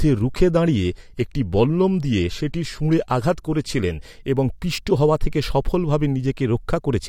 রুখে দাঁড়িয়ে একটি বল্লম দিয়ে সেটির শুঁড়ে আঘাত করেছিলেন এবং পিষ্ট হওয়া থেকে সফলভাবে নিজেকে রক্ষা করেছিলেন।